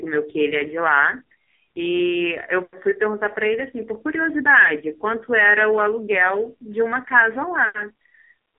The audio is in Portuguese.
meu que ele é de lá. E eu fui perguntar para ele assim, por curiosidade, quanto era o aluguel de uma casa lá,